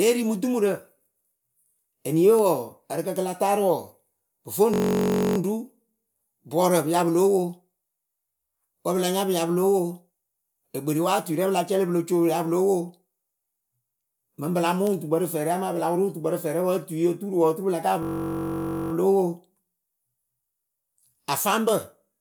lée ri mɨ dumurɨ, eniye wɔɔ ǝrɨkǝ kɨ la taarɨ wɔɔ pɨ foŋ ɖu. bɔɔrǝ pɨya pɨ lóo wo wǝ pɨ la nya pɨ ya pɨ lóo wo ekperiwaatɨrɛ pɨla cɛlɩ pɨlǝ tɨnɨ wɔɔ pɨ ya pɨ lóo wo. Afáŋbǝ